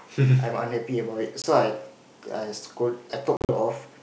I'm unhappy about it so I I scold I talk her off